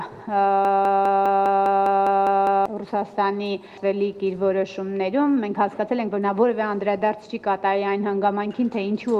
Ռուսաստանի կայացվելիք իր որոշումներում, մենք հասկացել ենք, որ նա որևէ անդրադարձ չի կատարի այն հանգամանքին, թե ինչու